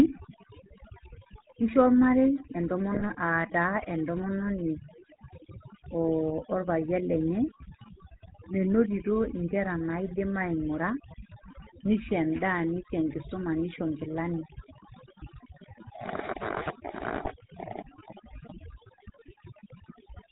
kisho olmarei aa taa entomononi orpayian lenye menotito inkera naidim aing'ura nisho edaa nisho enkisuma nisho inkilani.